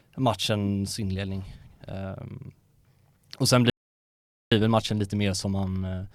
matchens inledning. Um, och sen blir väl matchen lite mer som man, eh,